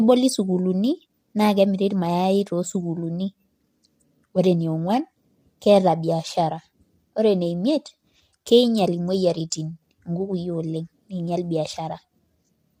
entoki sukuulini, naa kemiri ilmayai too sukuulini. oree enionguan keeta biashara ore ene imiet keingial imoyiaritin oleng , neing'ial biashara.